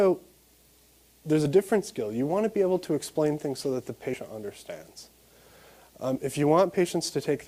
there's a different skill. You want to be able to explain things so that the patient understands. Um, if you want patients to take